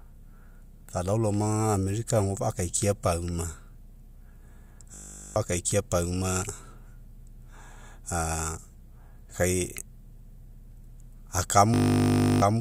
akaikia pauma kai aka mo